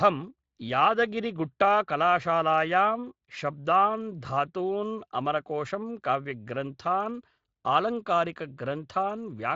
अहं यादगिरीगुट्टा कलाशालायां शब्दान् धातून् अमरकोषं काव्यग्रन्थान् आलङ्कारिकग्रन्थान्